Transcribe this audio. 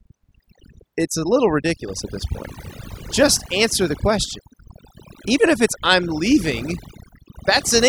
it's a little ridiculous at this point. Just answer the question, even if it's I'm leaving. That's an